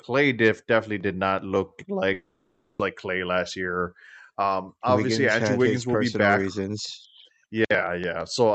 Clay Diff definitely did not look like like Clay last year. Um, obviously, Wiggins Andrew Wiggins will be back. Reasons. Yeah, yeah. So